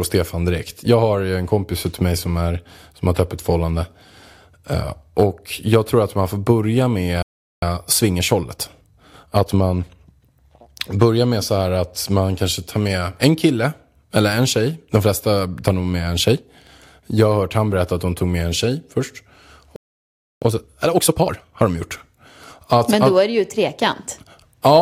och Stefan direkt. Jag har en kompis till mig som, är, som har ett öppet förhållande. Eh, och jag tror att man får börja med swingershållet. Att man börjar med så här att man kanske tar med en kille eller en tjej. De flesta tar nog med en tjej. Jag har hört han berätta att de tog med en tjej först. Så, eller också par har de gjort. Att, Men då att, är det ju trekant. Ja,